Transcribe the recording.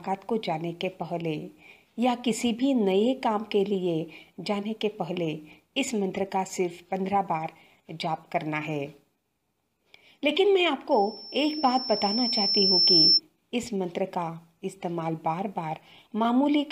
को जाने के पहले या किसी भी नए काम के लिए जाने के पहले इस मंत्र का सिर्फ पंद्रह बार जाप करना है लेकिन मैं आपको एक बात बताना चाहती हूँ कि इस मंत्र का इस्तेमाल बार बार मामूली